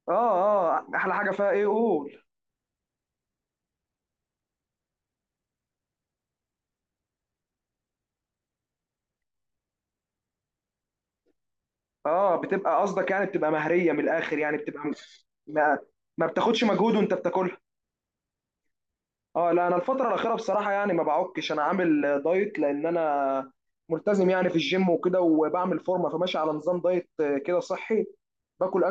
اه اه احلى حاجه فيها ايه قول اه بتبقى قصدك يعني بتبقى مهريه من الاخر يعني بتبقى ما, ما بتاخدش مجهود وانت بتاكلها اه لا انا الفتره الاخيره بصراحه يعني ما بعكش انا عامل دايت لان انا ملتزم يعني في الجيم وكده وبعمل فورمه فماشي على نظام دايت كده صحي باكل